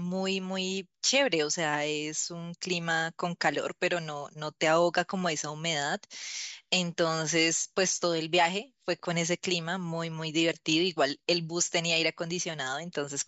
muy, muy chévere, o sea, es un clima con calor, pero no, no te ahoga como esa humedad. Entonces, pues todo el viaje fue con ese clima muy, muy divertido. Igual el bus tenía aire acondicionado, entonces